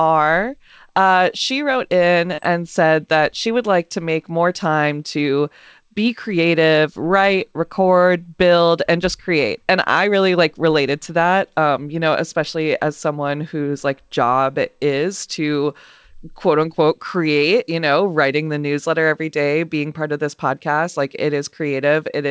R., uh, she wrote in and said that she would like to make more time to be creative, write, record, build, and just create. And I really like related to that, um, you know, especially as someone whose like job it is to quote unquote create, you know, writing the newsletter every day, being part of this podcast. Like it is creative. It